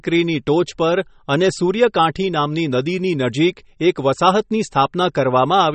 ટેકરીની ટોચ પર અને સૂર્યકાંઠી નામની નદીની નજીક એક વસાહતની સ્થાપના કરવામાં